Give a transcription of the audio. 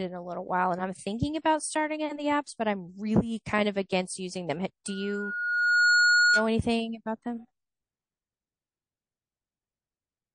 in a little while and I'm thinking about starting it in the apps, but I'm really kind of against using them. Ha- Do you know anything about them?